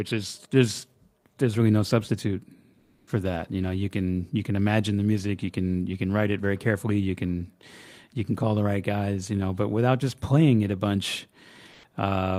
is there's there's really no substitute for that. You know, you can you can imagine the music, you can you can write it very carefully, you can you can call the right guys, you know, but without just playing it a bunch. Um,